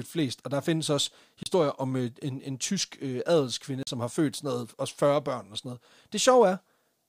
flest. Og der findes også historier om øh, en, en tysk øh, adelskvinde, som har født sådan noget, også 40 børn og sådan noget. Det sjove er,